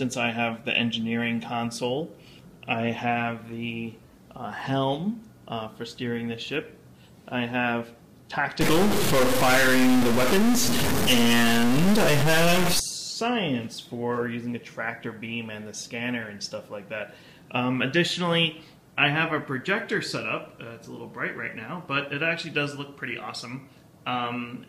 I have the engineering console. I have the uh, helm uh, for steering the ship. I have tactical for firing the weapons. And I have science for using the tractor beam and the scanner and stuff like that. Um, additionally, I have a projector set up. Uh, it's a little bright right now, but it actually does look pretty awesome um,